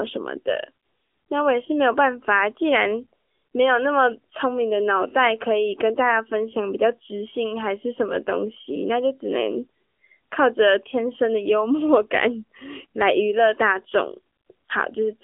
什么的。那我也是没有办法，既然没有那么聪明的脑袋可以跟大家分享比较知性还是什么东西，那就只能。靠着天生的幽默感来娱乐大众，好，就是